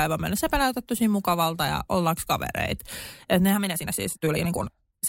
päivä mennyt, sepä näytät tosi mukavalta ja ollaanko kavereit. Että nehän menee sinne siis tyyliin niin kuin